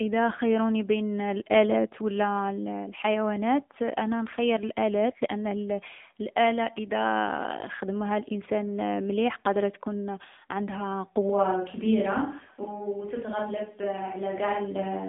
اذا خيروني بين الآلات و لا الحيوانات، أنا نخيّر الآلات لأنه الـ الآلة إذا خدمها الإنسان مليح، قادرة تكون عندها قوة كبيرة، او تتغلب على قاع الـ